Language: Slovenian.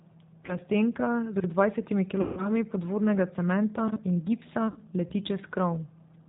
Plastenka z dvajsetimi kilogrami podvodnega cementa in gipsa leti čez krov.